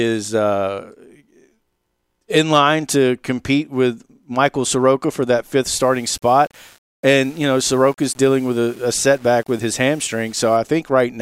is uh, in line to compete with Michael Soroka for that fifth starting spot. And, you know, Soroka's dealing with a, a setback with his hamstring. So I think right